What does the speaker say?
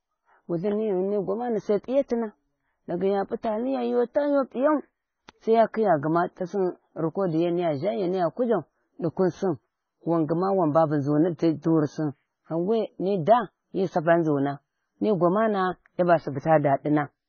wulluin nigham ni gwamann sai P’iyatina daga p’uta yo ta yo p’iyau sai ya khinya gma tasi ricodi gma yaniya zha yaniya kuʒa di kuusin wan gma wan babu nzuni di durisin ghande ni da hi sapa nzuni ni daa yaba subu ta dadia.